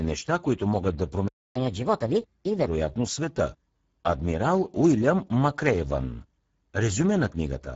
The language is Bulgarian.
неща, които могат да променят живота ви и вероятно света. Адмирал Уилям Макрееван. Резюме на книгата.